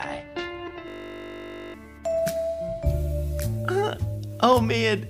Uh, oh man.